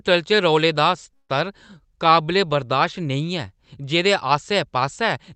होटलै च रौले दा स्तर काबले-बर्दाश्त नेईं ऐ, जेह्दे आस्सै-पास्सै